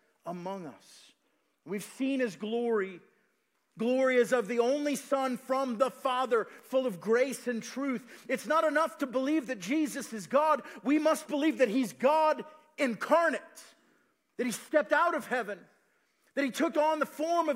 among us. We've seen His glory Glory is of the only Son from the Father, full of grace and truth. It's not enough to believe that Jesus is God. We must believe that He's God incarnate, that He stepped out of heaven, that He took on the form of